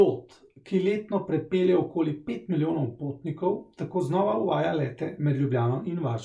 Lot, ki letno prepelje okoli pet milijonov potnikov, tako znova uvaja lete med Ljubljano in